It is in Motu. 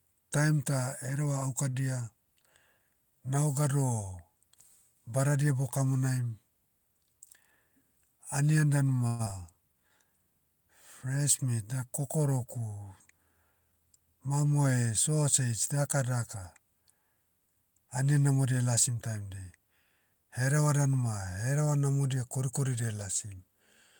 taim ta hereva aukadia, nao gado, badadia bokamonaim, anian danu ma, fresh meat da- kokoroku, mamoe, sausage daka daka, anian namodia elasim taim diai. Hereva dan ma hereva namodia korikoridia elasi.